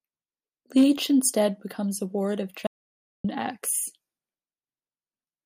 Leech instead becomes a ward of X.